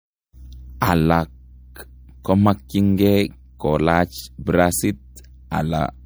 Alak komakyinkee kolach bracit ala